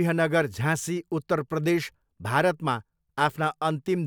गृहनगर झाँसी, उत्तर प्रदेश, भारतमा आफ्ना अन्तिम